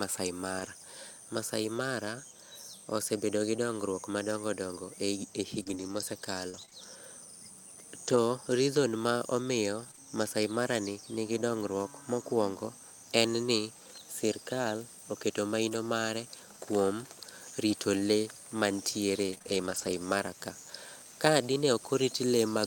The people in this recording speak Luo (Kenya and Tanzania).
Maasai Mara. Maasai Mara osebedo gi dongruok madongodongo e higni mosekalo. To reason ma omiyo Maasai Mara ni nigi dongruok mokuongo en ni, sirkal oketo mahino mare kuom rito lee mantiere e i Maasai Mara ka. Kadine ok orit lee mag